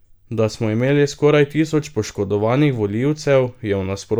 Da smo imeli skoraj tisoč poškodovanih volivcev, je v